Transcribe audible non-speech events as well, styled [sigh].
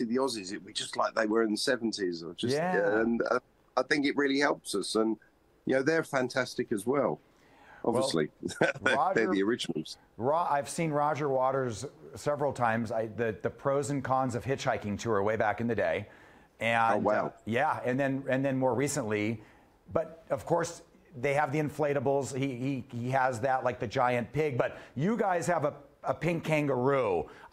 the Aussies, it'd be just like they were in the 70s or just, yeah. yeah and uh, I think it really helps us. And, you know, they're fantastic as well. Obviously, well, [laughs] they're, Roger, they're the originals. I've seen Roger Waters several times. I, the, the pros and cons of hitchhiking tour way back in the day. And, oh, wow. Uh, yeah. And then, and then more recently, but of course, they have the inflatables. He, he, he has that, like the giant pig. But you guys have a a pink kangaroo.